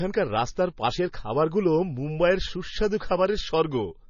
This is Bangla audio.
এখানকার রাস্তার পাশের খাবারগুলো মুম্বাইয়ের সুস্বাদু খাবারের স্বর্গ।